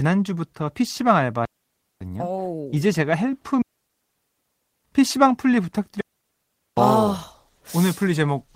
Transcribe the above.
지난주부터 PC방 알바 시작했거든요. 오. 이제 제가 헬프미 PC방 풀리 부탁드려요. 아. 오늘 풀리 제목